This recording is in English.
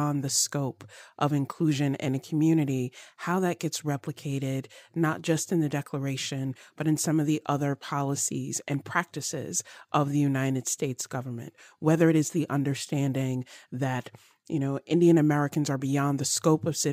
the scope of inclusion in a community, how that gets replicated, not just in the declaration, but in some of the other policies and practices of the United States government, whether it is the understanding that you know, Indian Americans are beyond the scope of